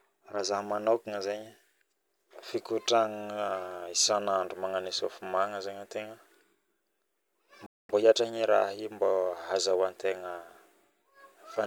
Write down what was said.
Raha zaho manokana zaigny fikotragnana isanandro magnano essofiment zaigny mbao hiatretrahana iraha io mbao hazahoantegna